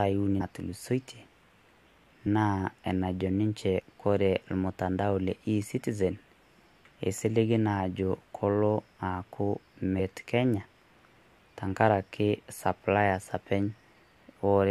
sai uni naatulusoitie naa enano ninche wore ormutandao le eCitizen eisligi naa aajo kelo aaku meret Kenya tengaraki aaku saplias enche ooret